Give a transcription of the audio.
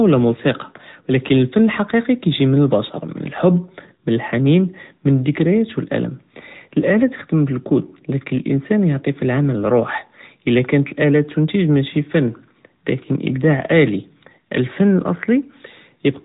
וולה מוסיקה, ולקין אלפנ אלח'קיקי קיג'י מן אלבשר, מן אלחוב, מן אלחנין, מן אזדקריאת ו אלאלם, אלאלה תעבד בלקוד אך אלאנסאן יעטי פי אלעמל רוח, אלא קנת אלאלה تنتג, מאשי פן, ולקין איבדאע אלי, אלפנ אלאסלי ייבקה